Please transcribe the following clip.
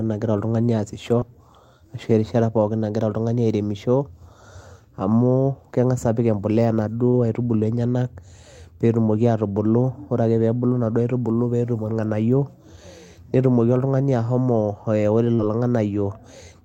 oltungani aasisho ashu erishata pooki nagira oltungani airemisho amu kengas apuk empuliya duo kaitubulu enyena pee etumoki aatubulu ore pee ebulu naduo oitubulu anoto ilnganayio netumoki oltungani ashomo ooe ore lelo ilnganayio